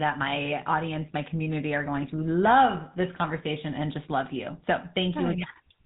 that my audience, my community are going to love this conversation and just love you. So thank you again.